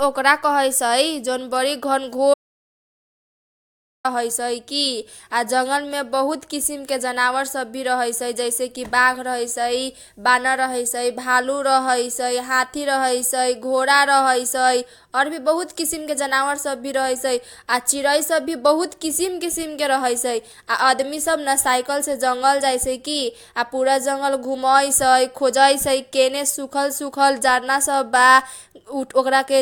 ओकरा कहैसै जउन बरी घनघोर रहैसै की। जंगलमे बहुत किसिम के जनावर सब भी रहइसै। जैसे कि बाघ रहैसै, बानर रहइसै, भालू रहइसै, हाती रहइसाइ, घोडा रहैसै, और भी बहुत किसिमके जनावर सब भी रहैसै। आ चिरै सब भी बहुत किसिम किसिम रहैसै। आ आदमी सब न साइकल से जंगल जाइसै की । आ पुरा जंगल घुमैसै, खोजैसै केने सुखल सुखल जरना सब बा ओकरा के